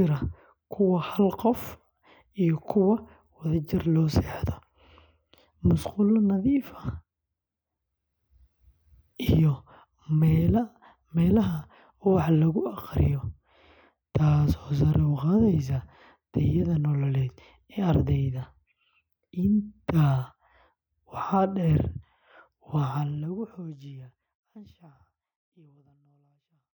jira kuwa hal qof ah iyo kuwo wadajir loo seexdo, musqulo nadiif ah iyo meelaha wax lagu akhriyo, taasoo sare u qaadaysa tayada nololeed ee ardayga. Intaa waxaa dheer, waxaa lagu xoojiyaa anshaxa iyo wada noolaanshaha.